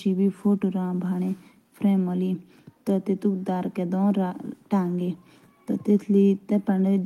इबी फोटो रह बदाये। टी टेटुक डार्के राह तांगे। तेतु पांडे माला